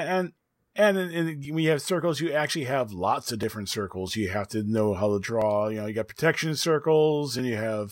and and when we have circles. You actually have lots of different circles. You have to know how to draw. You know, you got protection circles and you have